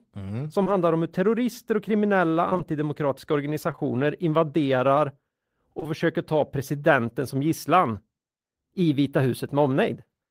mm. som handlar om hur terrorister och kriminella antidemokratiska organisationer invaderar och försöker ta presidenten som gisslan i Vita huset med omnejd.